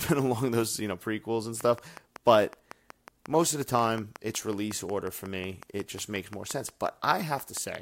along those, you know, prequels and stuff. But most of the time, it's release order for me. It just makes more sense. But I have to say,